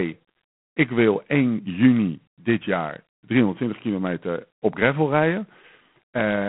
Ik wil 1 juni dit jaar 320 kilometer op gravel rijden. Eh,